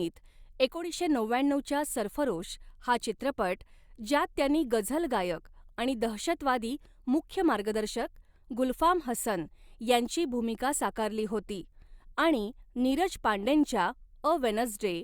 एकोणीसशे नवव्याण्णऊच्या 'सरफरोश' हा चित्रपट, ज्यात त्यांनी गझल गायक आणि दहशतवादी मुख्य मार्गदर्शक गुलफाम हसन यांची भूमिका साकारली होती आणि नीरज पांडेंच्या अ वेनसडे